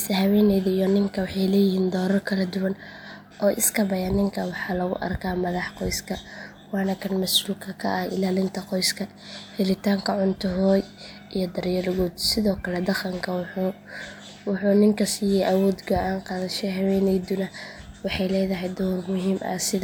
haweeneyda iyo ninka waxay leeyihiin doorar kala duwan oo iskaabaya ninka waxaa lagu arkaa madaxa qoyska waana kan masuulka ka ah ilaalinta qoyska helitaanka cunto hoy iyo daryeel guud sidoo kale dhaqanka wuxuu ninka siiyay awood go’aan qaadasho haweeneyduna waxay leedahay door muhiim ah sida